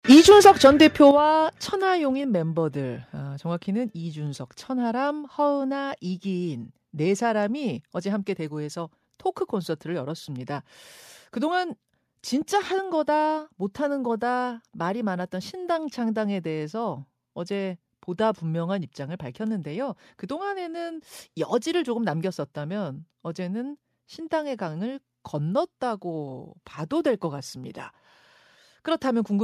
이준석 전 대표와 천하용인 멤버들, 아, 정확히는 이준석, 천하람, 허은아, 이기인 네 사람이 어제 함께 대구에서 토크 콘서트를 열었습니다. 그동안 진짜 하는 거다, 못하는 거다, 말이 많았던 신당 창당에 대해서 어제 보다 분명한 입장을 밝혔는데요. 그동안에는 여지를 조금 남겼었다면 어제는 신당의 강을 건넜다고 봐도 될 것 같습니다. 그렇다면